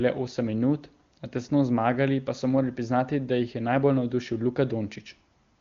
le osem minut, a tesno zmagali, pa so morali priznati, da jih je najbolj navdušil Luka Dončić.